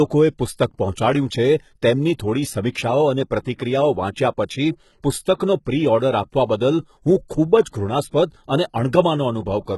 લોકોએ પુસ્તક પહોંચાડ્યું છે, તેમની થોડી સમીક્ષાઓ અને પ્રતિક્રિયાઓ વાંચ્યા પછી પુસ્તકનો પ્રી ઓર્ડર આપવા બદલ હું ખૂબ જ ઘૃણાસ્પદ અને અણગમાનો અનુભવ